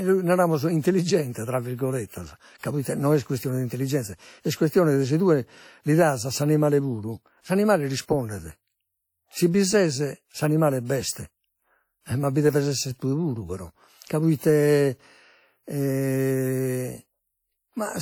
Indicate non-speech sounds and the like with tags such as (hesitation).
naramos intelligente, tra virgolettas, ca proite no est chistione de intelligenza, est questione chi si tue li das a s'animale puru, s'animale rispondet, si bi ses s'animale b'est, e ma bi deves esser puru tue puru però, ca proite (hesitation) ma